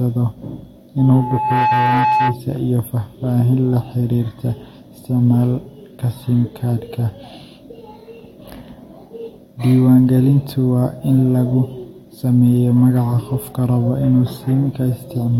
inuu bixiyo ciwaankiisa iyo faahfaahin la xiriirta isticmaalka SIM-ka. Diiwaangelinta waa in lagu sameeyaa magaca qofka raba inuu SIM-ka isticmaalo,